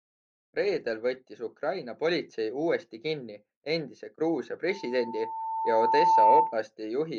Reedel võttis Ukraina politsei uuesti kinni endise Gruusia presidendi ja Odessa oblasti juhi